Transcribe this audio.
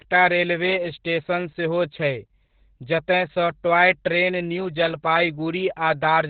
एकटा railway station सेहो छै, जतय सँ टॉय ट्रेन न्यू जलपाइगुरी आ